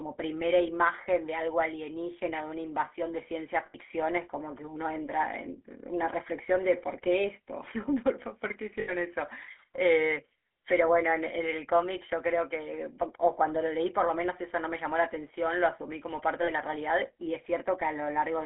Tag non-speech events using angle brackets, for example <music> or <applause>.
como primera imagen de algo alienígena, de una invasión de ciencia ficción, es como que uno entra en una reflexión de por qué esto, <laughs> ¿no? ¿Por, por- por qué hicieron eso? Eh, pero bueno, en, en el cómic yo creo que, o cuando lo leí por lo menos eso no me llamó la atención, lo asumí como parte la realidad y es cierto que a lo largo de